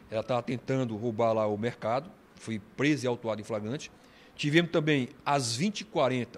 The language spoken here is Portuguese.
ela estava tentando roubar lá o mercado, foi presa e autuada em flagrante. Tivemos também às 20h40